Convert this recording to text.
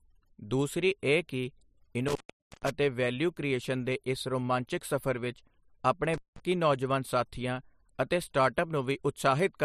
ਦੂਸਰੀ ਇਹ ਕਿ ਅਤੇ ਵੈਲਿਊ ਕ੍ਰਿਏਸ਼ਨ ਦੇ ਇਸ ਰੋਮਾਂਚਿਕ ਸਫ਼ਰ ਵਿੱਚ ਆਪਣੇ ਬਾਕੀ ਨੌਜਵਾਨ ਸਾਥੀਆਂ ਅਤੇ ਸਟਾਰਟਅੱਪ ਨੂੰ ਵੀ ਉਤਸ਼ਾਹਿਤ